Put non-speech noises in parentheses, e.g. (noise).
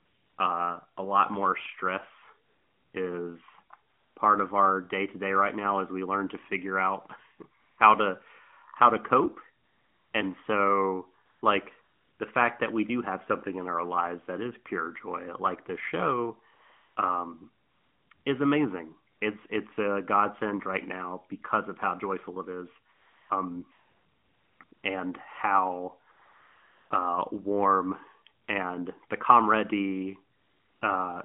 Uh, a lot more stress is part of our day to day right now as we learn to figure out (laughs) how to how to cope and so, like, the fact that we do have something in our lives that is pure joy, like the show, um, is amazing. It's it's a godsend right now because of how joyful it is, um, and how uh, warm and the camaraderie, uh,